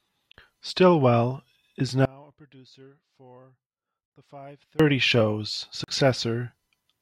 Stillwell is now Thirty Show"'s successor,